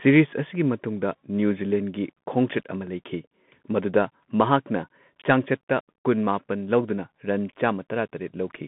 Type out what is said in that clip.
Series ꯑꯁꯤꯒꯤ ꯃꯇꯨꯡꯗ new ꯖꯤꯂꯦꯟꯗꯒꯤ ꯈꯣꯡꯆꯠ ꯑꯃ ꯂꯩꯈꯤ ꯃꯗꯨꯗ ꯃꯍꯥꯛꯅ ꯆꯥꯡꯆꯠꯇ ꯀꯨꯟ ꯃꯥꯄꯟ ꯂꯧꯗꯨꯅ ꯔꯟ ꯆꯥꯝꯃ ꯇꯔꯥ ꯇꯔꯦꯠ ꯂꯧꯈꯤ꯫